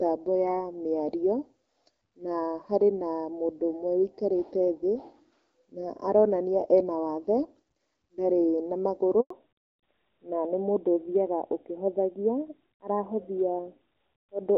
mĩtambo ya mĩario, na harĩ na mũndũ ũmwe ũikarĩte thĩ na aronania ena wathe, ndarĩ na magũrũ, na nĩ mũndũ ũthiaga ũkĩhothagia na arahothia tondũ